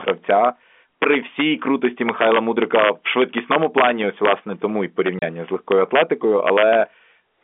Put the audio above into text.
гравця. При всій крутості Михайла Мудрика в швидкісному плані, ось власне тому і порівняння з легкою атлетикою, але